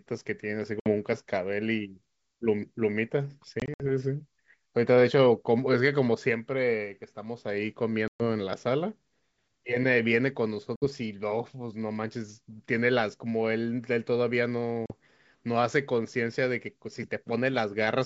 que tienen así como un cascabel y plum- plumita. Sí, sí, sí. Ahorita de hecho, como, es que como siempre que estamos ahí comiendo en la sala. Viene, viene con nosotros y no, pues no manches, tiene las, como él, él todavía no, no hace conciencia de que pues, si te pone las garras